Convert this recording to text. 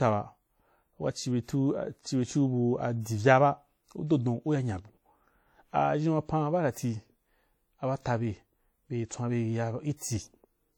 ba, u ka ci byeu bu adi vya ba u do don u ya myabu a ʒhen wapan badati a ba atabe be tswan be ya gi tii